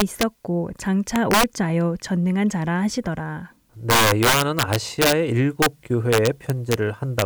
있었고 장차 올 자요 전능한 자라 하시더라. 네, 요한은 아시아의 일곱 교회에 편지를 한다고